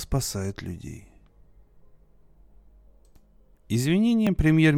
спасают людей. Извинения